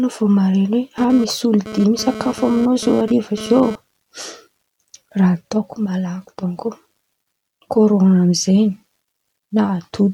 an̈ao vao maren̈y oe ha misy olo dimy isakafo amin̈ao Zao hariva ziô raha ataoko malaky dônko kô rô amizay na atody